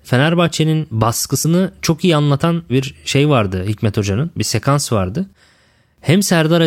Fenerbahçe'nin baskısını çok iyi anlatan bir şey vardı Hikmet Hoca'nın. Bir sekans vardı. Hem Serdar